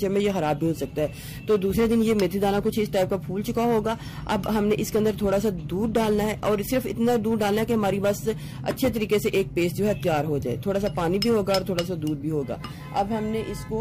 में ये खराब भी हो सकता है तो दूसरे दिन ये मेथी दाना कुछ इस टाइप का फूल चुका होगा होगा अब हमने इसके अंदर थोड़ा सा दूध डालना है और सिर्फ इतना दूध डालना है कि हमारी बस अच्छे तरीके से एक पेस्ट जो है तैयार हो जाए थोड़ा सा पानी भी होगा और थोड़ा सा दूध भी होगा अब हमने इसको